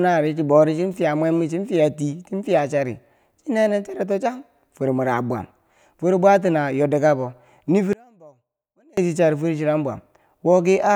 nawi yeri chibori chin fiya mwembo chiyan fiya tii chiyan fiya chari chin ne- nen charito cham fwermwero fwero bwati naweu yoddi kabo nifiro an bou chiyan nechi chari ferchero an bwam woki